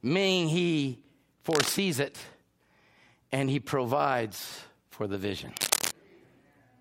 meaning He foresees it and He provides for the vision.